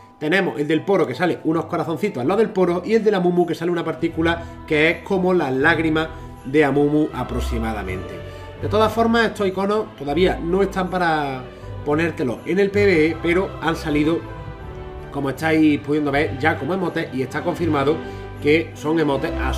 Tenemos el del poro que sale unos corazoncitos al lado del poro y el de la mumu que sale una partícula que es como las lágrimas de Amumu aproximadamente. De todas formas, estos iconos todavía no están para ponértelos en el PBE, pero han salido, como estáis pudiendo ver, ya como emote y está confirmado que son emotes